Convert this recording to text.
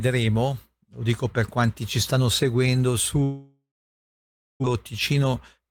vedremo, lo dico per quanti ci stanno seguendo su Ticino